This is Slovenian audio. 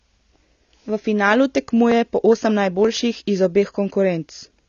V finalu tekmuje po osem najboljših iz obeh konkurenc.